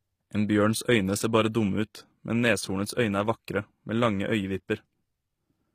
En bjørns øyne ser bare dumme ut, men neshornets øyne er vakre, med lange øyevipper.